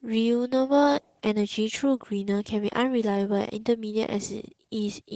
renewable energy though greener can be unreliable intermittent as is